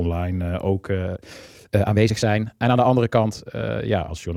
online ook. aanwezig zijn. En aan de andere kant, ja, als journalist